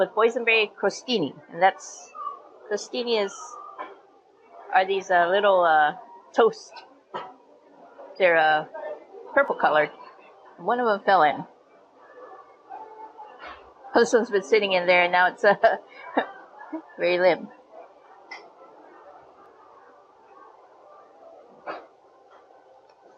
with boysenberry crostini. And that's, crostini is, are these uh, little uh, toast. They're uh, purple colored. One of them fell in. This one's been sitting in there and now it's uh, very limp.